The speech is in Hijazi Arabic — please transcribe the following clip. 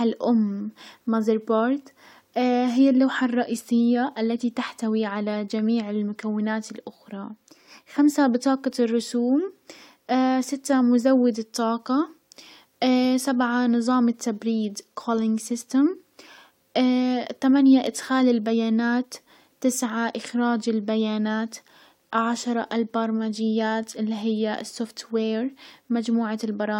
الام مازربورد، هي اللوحة الرئيسية تحتوي على جميع المكونات الاخرى. خمسة بطاقة الرسوم. ستة مزود الطاقة. سبعة نزام التبريد كولنج سيستم. تمانية ادخال البيانات. تسعة اخراج البيانات. عشرة البرمجيات اللي هي السوفت وير مجموعة البرامج